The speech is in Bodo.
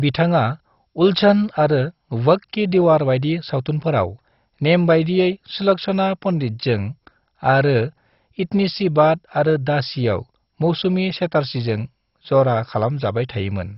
बिथाङा "उलझन" आरो "वक्त की दीवार" बायदि सावथुनफोराव नेमबायदियै सुलक्षणा पंडितजों आरो "इतनी सी बात" आरो "दासी"आव मौसमी चटर्जीजों जरा खालाम जाबाय थायो मोन ।